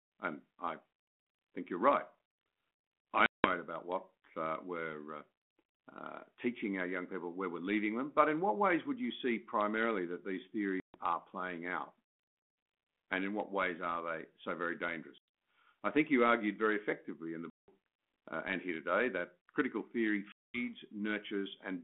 and I think you're right. I worried about what uh, we're uh, uh, teaching our young people, where we're leaving them. But in what ways would you see primarily that these theories are playing out? And in what ways are they so very dangerous? I think you argued very effectively in the book uh, and here today that critical theory feeds, nurtures, and